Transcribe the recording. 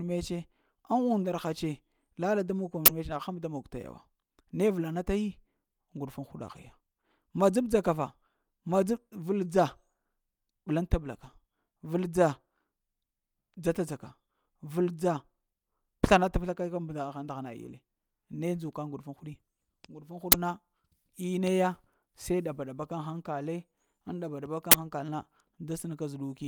metse, ŋ undar rha tse, lala daŋ makon mets na həm ba da mon ta ya wa, ne vəla na ta yi, ŋguɗufun huɗagh ya ma dzab-dza ka fa, ma dzab vəl dza ɓlaŋ-t-ɓla ka, rəl dza dza-t'dza ka vəl dza, p'sla na t'p'sla ka nda ghana ille, ne ndzuka ŋguɗufuŋ huɗi ŋguɗufuŋ huɗ na ina yua se ɗaba-ɗaba kan haŋkale ŋ ɗaba-ɗabakan haŋkal na, da sənka zəɗuki